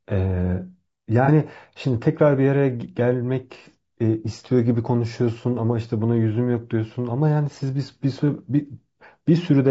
Ee, yani şimdi tekrar bir araya g- gelmek e, istiyor gibi konuşuyorsun ama işte buna yüzüm yok diyorsun. Ama yani siz bir, bir, sü- bir, bir sürü